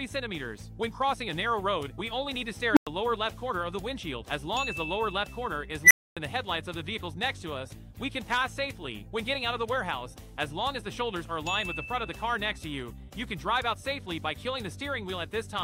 centimeters. When crossing a narrow road, we only need to stare the lower left corner of the windshield. As long as the lower left corner is than the headlights of the vehicles next to us, we can pass safely. When getting out of the warehouse, as long as the shoulders are aligned with the front of the car next to you, you can drive out safely by killing the steering wheel at this